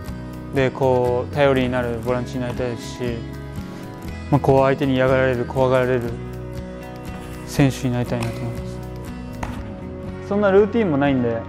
でこう頼りになるボランチになりたいですし、まあ、こう相手に嫌がられる怖がられる選手になりたいなと思いますそんなルーティンもないんで